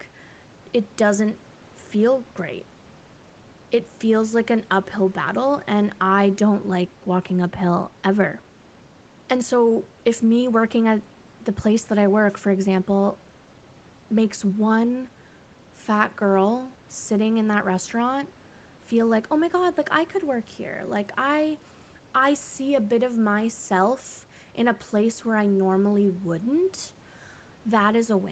it doesn't feel great. It feels like an uphill battle, and I don't like walking uphill ever. And so, if me working at the place that I work, for example, makes one fat girl sitting in that restaurant feel like, "Oh my god, like I could work here. Like I I see a bit of myself in a place where I normally wouldn't." That is a